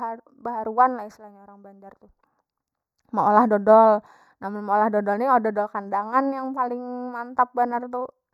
behar beharuan istilahnya orang banjar tu meulah dodol amun meulah dodol nih dodol kandangan yang paling mantap banar tu,